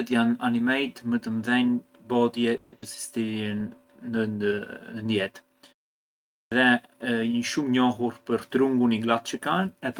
janë animejt më të mdhenjë botje sistirjën në jetë, shumë njohur për trungun i glatë çë kanë e